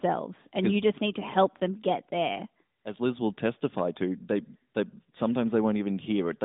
themselves. And you just need to help them get there as Liz will testify to, they they sometimes they won't even hear it. They